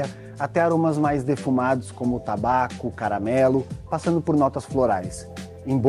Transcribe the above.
até aromas mais defumados, como o tabaco, o caramelo, passando por notas florais. Em